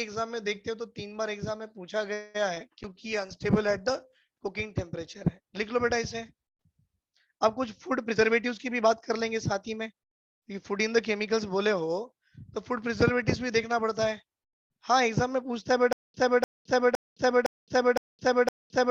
exam में देखते हो तो तीन बार एग्जाम में पूछा गया है क्योंकि ये unstable at the cooking temperature है लिख लो बेटा इसे अब कुछ फूड प्रिजर्वेटिव की भी बात कर लेंगे साथ ही में फूड इन द केमिकल्स बोले हो तो फूड प्रिजर्वेटिव भी देखना पड़ता है हाँ एग्जाम में पूछता है बेटा